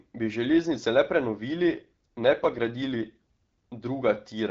bi železnice le prenovili, ne pa gradili druga tira.